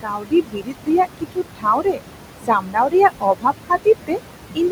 ᱠᱟᱶᱰᱤ ᱵᱤᱨᱤᱫ ᱨᱮᱭᱟᱜ ᱠᱤᱪᱷᱩ ᱴᱷᱟᱶᱨᱮ ᱥᱟᱢᱲᱟᱣ ᱨᱮᱭᱟᱜ ᱚᱵᱷᱟᱵᱽ ᱠᱷᱟᱹᱛᱤᱨᱛᱮ